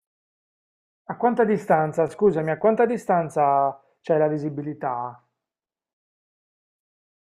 A quanta distanza, scusami, a quanta distanza c'è la visibilità?